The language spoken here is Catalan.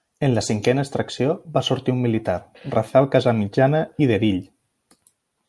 En la cinquena extracció va sortir un militar, Rafel Casamitjana i d’Erill.